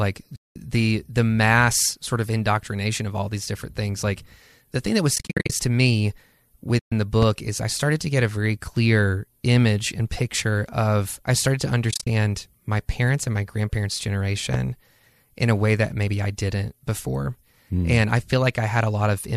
like the the mass sort of indoctrination of all these different things, like the thing that was scariest to me within the book is I started to get a very clear image and picture of, I started to understand my parents and my grandparents' generation in a way that maybe I didn't before. Mm. And I feel like I had a lot of